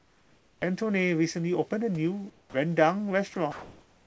Antone recently opened a new Rendang restaurant